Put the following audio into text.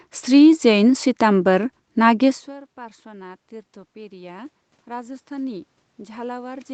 श्री जैन श्वेताम्बर नागेश्वर पार्श्वनाथ तीर्थ पेढ़ीआ राजस्थाननि झालावाड़ जिल्लानि